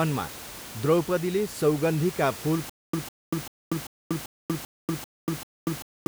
वनमा द्रौपदीले सौगन्धिका फुलको